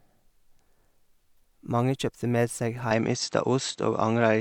Mange kjøpte med seg heimeysta ost, og angrar